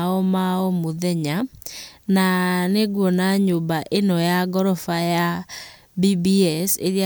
mao ma o mũthenya, na nĩngũona nyũmba ĩno ya ngorofa ya BBS ĩrĩa